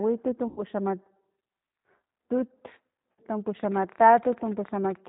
tutumpuxama tut, tutumpuxamatat, tutumpuxamakitsis,